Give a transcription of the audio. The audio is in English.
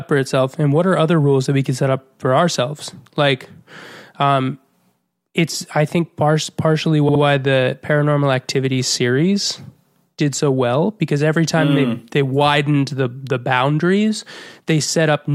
up for itself, and what are other rules that we can set up for ourselves? Like, um, it's I think par- partially why the Paranormal Activity series did so well because every time mm. they, they widened the the boundaries, they set up